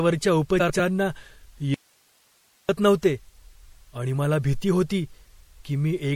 पायावरच्या उपचारांना दिसत नव्हते आणि मला भीती होती की मी